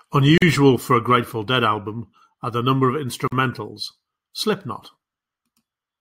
Unusual for a Grateful Dead album are the number of instrumentals: Slipknot!